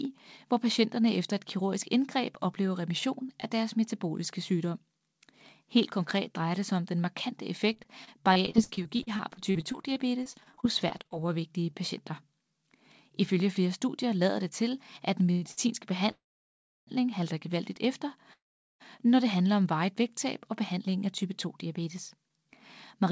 hvor patienterne efter et kirurgisk indgreb oplever remission af deres metaboliske sygdom. Helt konkret drejer det sig om den markante effekt, bariatisk kirurgi har på type 2-diabetes hos svært overvægtige patienter. Ifølge flere studier lader det til, at den medicinske behandling halter gevaldigt efter, når det handler om vejet vægttab og behandlingen af type 2-diabetes.